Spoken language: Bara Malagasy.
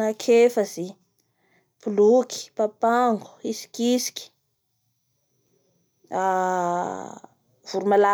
Anaky efatsy boloky, papango, tsitsikitsiky voromalala.